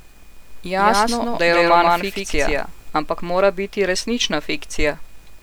Jasno, da je roman fikcija, ampak mora biti resnična fikcija.